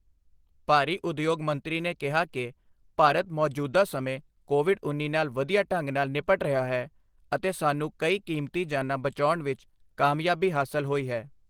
ਭਾਰੀ ਉਦਯੋਗ ਮੰਤਰੀ ਨੇ ਕਿਹਾ ਕਿ, ਭਾਰਤ ਮੌਜ਼ੂਦਾ ਸਮੇਂ ਕੋਵਿਡ ਉੱਨੀ ਨਾਲ ਵਧੀਆ ਢੰਗ ਨਾਲ ਨਿਪਟ ਰਿਹਾ ਹੈ ਅਤੇ ਸਾਨੂੰ ਕਈ ਕੀਮਤੀ ਜਾਨਾਂ ਬਚਾਉਣ ਵਿੱਚ ਕਾਮਯਾਬੀ ਹਾਸਲ ਹੋਈ ਹੈ।